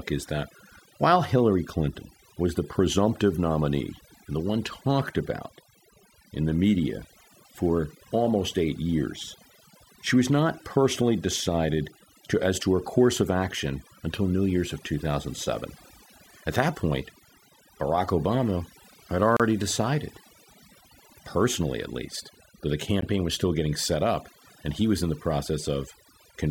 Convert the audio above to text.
is that while Hillary Clinton was the presumptive nominee and the one talked about in the media for almost eight years, she was not personally decided to, as to her course of action until New Year's of 2007. At that point, Barack Obama had already decided, personally at least, though the campaign was still getting set up and he was in the process of